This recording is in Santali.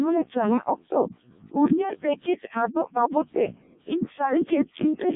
ᱪᱟᱞᱟᱜ ᱚᱠᱛᱚ ᱠᱩᱨᱤᱭᱟᱨ ᱯᱮᱹᱠᱮᱡ ᱟᱫᱚᱜ ᱵᱟᱵᱚᱫᱛᱮ ᱤᱧᱫᱚ ᱥᱟᱹᱨᱤᱜᱮ ᱪᱤᱱᱛᱟᱹ